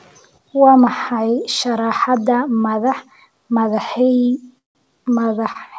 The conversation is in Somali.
waa maxay sharraxaadda madax-madaxeedyada